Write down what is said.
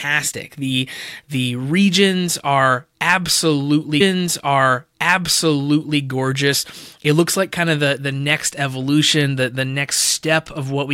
The the regions are absolutely gorgeous. It looks like kind of the the next evolution, the the next step of what we